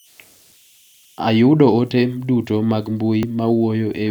Ayudo ote duto mag mbui mawuoyo